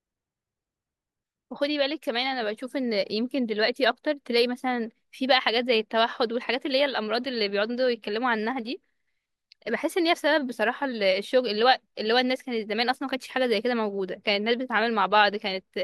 وخدي بالك كمان انا بشوف ان يمكن دلوقتي اكتر تلاقي مثلا في بقى حاجات زي التوحد والحاجات اللي هي الامراض اللي بيقعدوا يتكلموا عنها دي بحس ان هي بسبب بصراحه ال- الشغل اللي هو اللي هو الناس كانت زمان اصلا ما كانتش حاجه زي كده موجوده كانت الناس بتتعامل مع بعض كانت